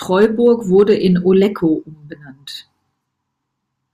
Treuburg wurde in "Olecko" umbenannt.